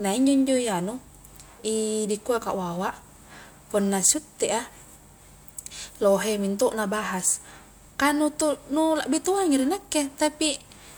nah iya injo njo i anu, i dikua ka wawa punna suttea lohe minto nabahas, ka nu to, nu labbi toami ri nakke tapi